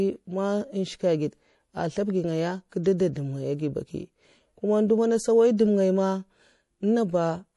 man nshkèd ngèd nthamagingaya kè dada ndumngaya abgi baki man ndo mana nsa nwoya ndèm ngèy man nènga